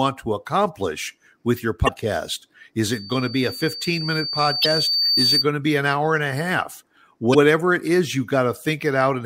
want to accomplish with your podcast. Is it going to be a 15-minute podcast? Is it going to be an hour and a half? What whatever it is, you've got to think it out and